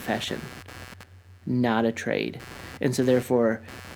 profession not a trade. And so, therefore,